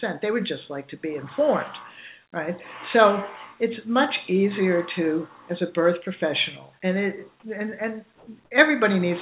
consent. They would just like to be informed right? So it's much easier to, as a birth professional, and it and, and everybody needs